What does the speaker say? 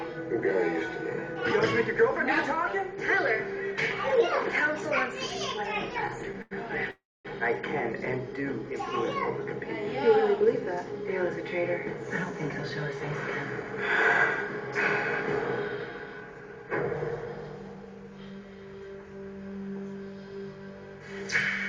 guy used to know. You always make your girlfriend do you talking? Tyler. Oh, Council wants I can and do influence public opinion. You really believe that? Dale is a traitor. I don't think he'll show his face again.